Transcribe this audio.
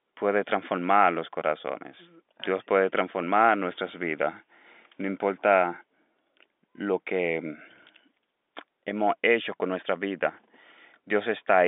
puede transformar los corazones. Dios puede transformar nuestras vidas. No importa lo que hemos hecho con nuestra vida. Dios está